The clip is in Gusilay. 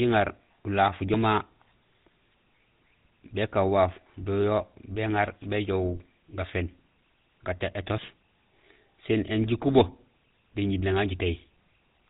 jiŋa ulaaf jo ma békaan waaf, béŋaar béjoow gaféén, étoos, sin één jikubo do jibilé éŋa jitéy